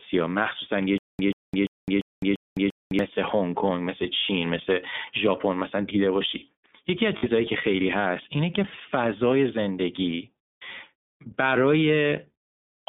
آسیا مخصوصا یه مثل هنگ کنگ مثل چین مثل ژاپن مثلا دیده باشی یکی از چیزهایی که خیلی هست اینه که فضای زندگی برای